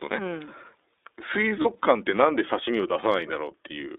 とね、うん、水族館ってなんで刺身を出さないんだろうっていう